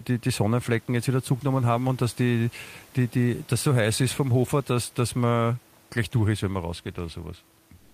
die, die Sonnenflecken jetzt wieder zugenommen haben und dass die, die, die, das so heiß ist vom Hofer, dass, dass man gleich durch ist, wenn man rausgeht oder sowas.